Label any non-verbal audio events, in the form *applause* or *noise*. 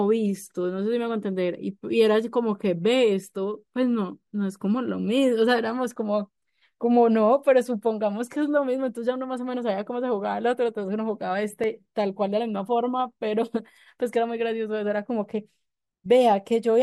visto, no sé si me hago entender, y, y era así como que ve esto, pues no, no es como lo mismo, o sea, éramos como, como no, pero supongamos que es lo mismo, entonces ya uno más o menos sabía cómo se jugaba el otro, entonces uno jugaba este tal cual de la misma forma, pero *laughs* pues que era muy gracioso, eso era como que vea que yo voy